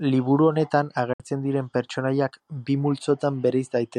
Liburu honetan agertzen diren pertsonaiak bi multzotan bereiz